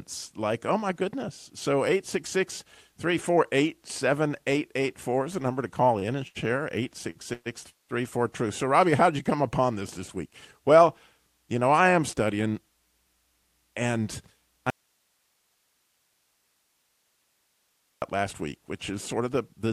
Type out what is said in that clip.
like oh my goodness so 866-348-7884 is the number to call in and share 866-34 truth so robbie how did you come upon this this week well you know i am studying and i'm about last week which is sort of the the